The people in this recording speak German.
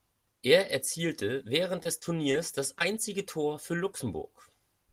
Er erzielte während des Turnieres das einzige Tor für Luxemburg.